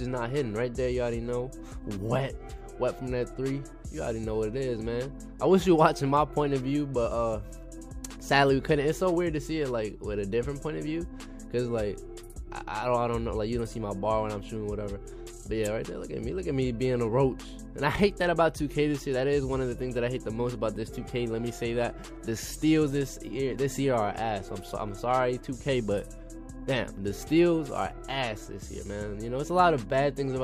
just not hitting. Right there, you already know. Wet wet from that three. You already know what it is, man. I wish you were watching my point of view, but uh, sadly we couldn't. It's so weird to see it like with a different point of view, cause like I, I don't, I don't know, like you don't see my bar when I'm shooting, whatever. But yeah, right there, look at me, look at me being a roach. And I hate that about 2K this year. That is one of the things that I hate the most about this 2K. Let me say that the steals this year, this year are ass. I'm so, I'm sorry, 2K, but damn, the steals are ass this year, man. You know, it's a lot of bad things